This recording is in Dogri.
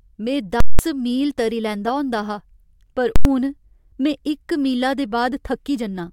में दस मील तरी लैंदा होंदा हा पर हून में इक मीला दे बाद थक्की जन्नां।